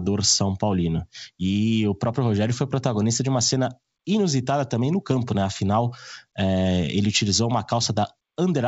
São Paulino. E o próprio Rogério foi protagonista de uma cena inusitada também no campo, né? Afinal, é, ele utilizou uma calça da Under